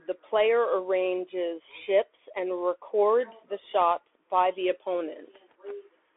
the player arranges ships and records the shots by the opponent.